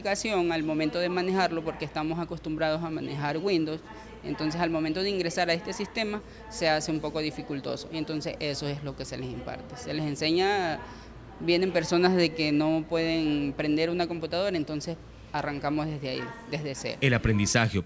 complicación al momento de manejarlo porque estamos acostumbrados a manejar Windows, entonces al momento de ingresar a este sistema se hace un poco dificultoso y entonces eso es lo que se les imparte. Se les enseña, vienen personas de que no pueden prender una computadora, entonces arrancamos desde ahí, desde cero. El aprendizaje